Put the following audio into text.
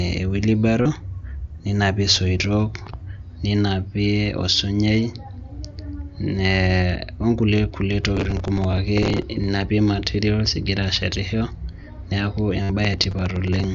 wheelbarrow ninapie isoitok ninapie osunyaai onkulie tokitin kumok ake inapie ina territ oshi igira ashetisho neeku embaye etipat oleng'.